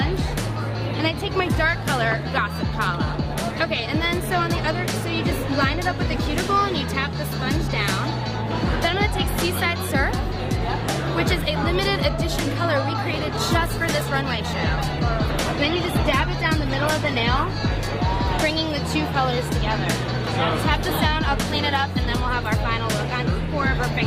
and I take my dark color Gossip Column. Okay, and then so on the other, so you just line it up with the cuticle and you tap the sponge down. Then I'm gonna take Seaside Surf, which is a limited edition color we created just for this runway show. Then you just dab it down the middle of the nail, bringing the two colors together tap this down, I'll clean it up, and then we'll have our final look on four of our